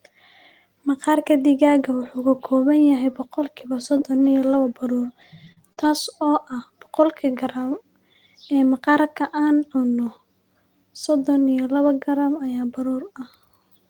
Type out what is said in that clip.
"Maqaarka digaaga wuxuu ka kooban yahay boqolkiiba soddon iyo laba baruur, taas oo ah, boqolkii garaam ee maqaarka aan cunno, soddon iyo laba garaam ayaa baruur ah."